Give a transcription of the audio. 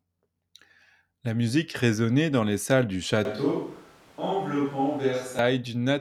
La musique résonnait dans les salles du château, enveloppant Versailles d'une